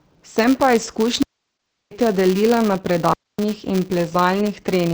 "Sem pa izkušnje doživetja delila na predavanjih in plezalnih